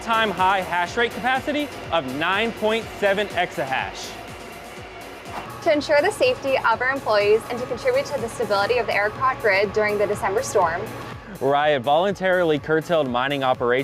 all-time high hash rate capacity of 9.7 exahash. To ensure the safety of our employees and to contribute to the stability of the ERCOT grid during the December storm, Riot voluntarily curtailed mining operations